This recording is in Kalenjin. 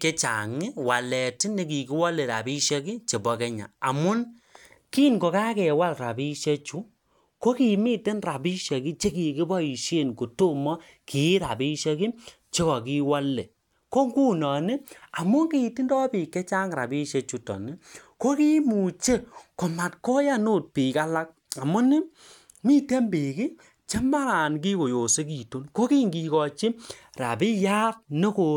cheuu che osen amuu kimakoyanii chepkondok chekaituu kora kichop bik chepkondok cheuu chotok